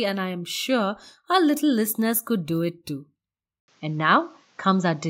and I am sure our little listeners could do it too. And now comes our